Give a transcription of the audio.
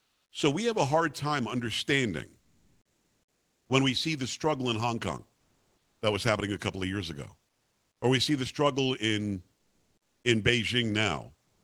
So we have a hard time understanding when we see the struggle in Hong Kong that was happening a couple of years ago, or we see the struggle in in Beijing now,